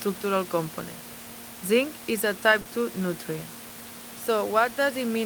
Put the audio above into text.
structural component. Zinc is a type 2 nutrient. So, what does it mean